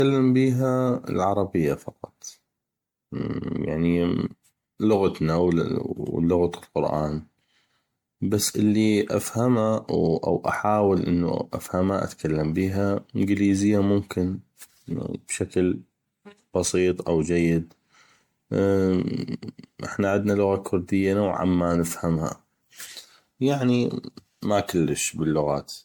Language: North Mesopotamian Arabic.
اتكلم بيها العربية فقط يعني لغتنا ولغة القران بس اللي افهمه أو احاول انو افهمه اتكلم بيها الانكليزية ممكن بشكل بسيط أو جيد احنا عدنا لغة الكردية يعني نوعا ما افهمه يعني ما كلش باللغات